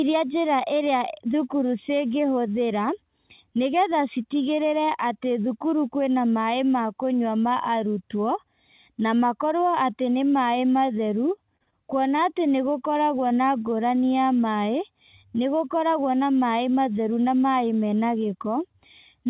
njĩra ĩrĩa thukuru cingĩhũthĩra, nĩgetha citigĩrĩre atĩ thukuru kwĩna maĩ makũnyua ma arutwo, na makorwo atĩ nĩmaĩ matheru, kuona atĩ nĩgũkoragwo na ngũrani ya maĩ, nĩgũkoragwo na maĩ matheru na maĩ mena gĩko,